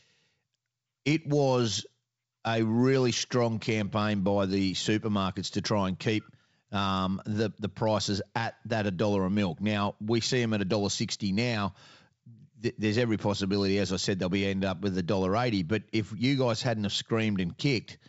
it was a really strong campaign by the supermarkets to try and keep um, the the prices at that a dollar a milk. Now we see them at a dollar sixty now. there's every possibility, as I said, they'll be end up with a dollar eighty. But if you guys hadn't have screamed and kicked,